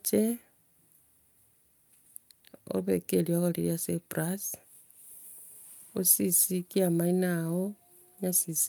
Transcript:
obeke eriogo riria ase ebrush, osisikie amaino ago, onyasisikie